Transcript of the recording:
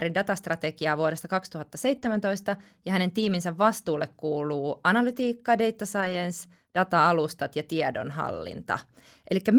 datastrategiaa vuodesta 2017 ja hänen tiiminsä vastuulle kuuluu analytiikka, data science, data-alustat ja tiedonhallinta. Eli